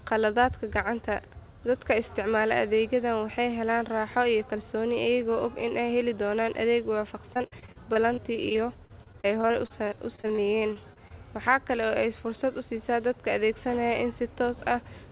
qaldhadka gacanta, dadka isticmala adhegyadhan waxey helan raxoo iyo kalsoni ayago ogg iney heli donan adheg wafaqsan balanti eyy hori usaameyen, waxa kala ey fursad usisa dadka adhegsanaya iney si tos ahh